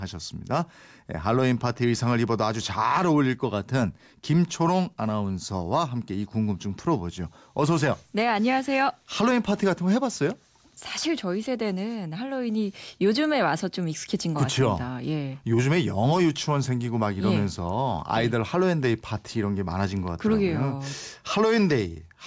하셨습니다. 할로윈 파티 의상을 입어도 아주 잘 어울릴 것 같은 김초롱 아나운서와 함께 이 궁금증 풀어보죠. 어서 오세요. 네 안녕하세요. 할로윈 파티 같은 거 해봤어요? 사실 저희 세대는 할로윈이 요즘에 와서 좀 익숙해진 것 그쵸? 같습니다. 예. 요즘에 영어 유치원 생기고 막 예. 이러면서 예. 아이들 할로윈데이 파티 이런 게 많아진 것 같아요. 그러게요. 할로윈데이,